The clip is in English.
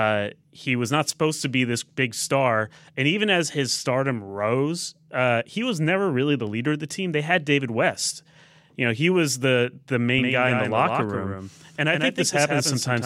Uh, he was not supposed to be this big star. And even as his stardom rose, uh, he was never really the leader of the team. They had David West. You know, he was the the main guy in the locker room and I think this happens sometimes